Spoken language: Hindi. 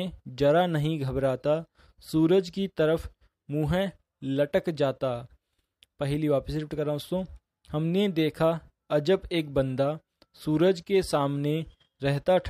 में जरा नहीं घबराता सूरज की तरफ मुँह लटक जाता पहेली वापस रिपीट कर रहा हूँ दोस्तों हमने देखा अजब एक बंदा सूरज के सामने रहता